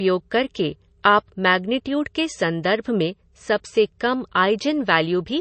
उपयोग करके आप मैग्नीट्यूड के संदर्भ में सबसे कम ईजेन वैल्यू भी